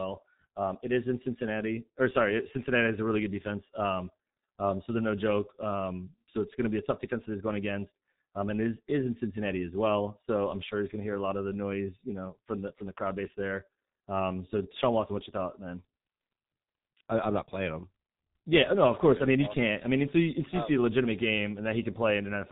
well. Um, it is in Cincinnati, or sorry, Cincinnati has a really good defense. Um, um, so they're no joke. Um, so it's going to be a tough defense that he's going against, um, and is is in Cincinnati as well. So I'm sure he's going to hear a lot of the noise, you know, from the from the crowd base there. Um, so Sean Watson, what's your thought, man? I, am not playing him. Yeah, no, of course. I mean, you can't. I mean, until you, until you uh, see a legitimate game and that he can play in an